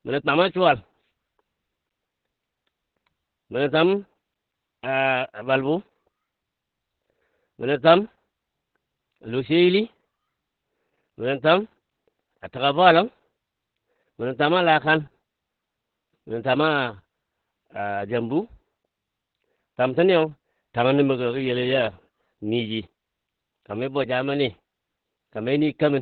mənə twama suwal, mənə twam a a balbu mənə, twam alo sweyili, mənə twam a təga bwalang, mənə twama lakang mə nə twam a jambu twamtəniyo, tangəna nəbo gɔ yela yela nniji kami bwa jama ni, kami ni kamən